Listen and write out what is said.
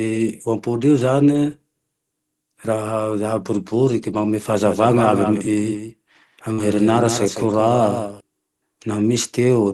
io ampoly io zane e, raha bobriboriky manome fahazana avy amy i herin'aratsy, kora naho misy ty eo,